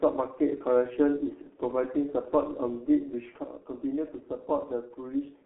stock market correction is providing support on dip which continue to support the bullish